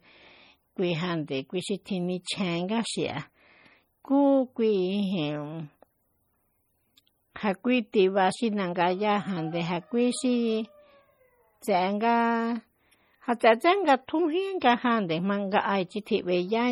kuijande kui xi tjinichjenga xi'a ku kui ijin ja kui tiba xi nangayajande ja kui xi tse'e nga ja tse'etsé nga tjunjíngajande jmanga 'aechi tjib'eyañajande